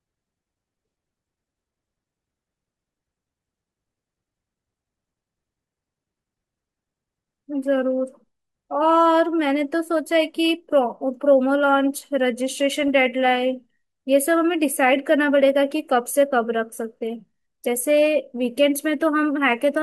जरूर और मैंने तो सोचा है कि प्रो, प्रोमो लॉन्च रजिस्ट्रेशन डेडलाइन ये सब हमें डिसाइड करना पड़ेगा कि कब से कब रख सकते हैं जैसे वीकेंड्स में तो हम हैकेथॉन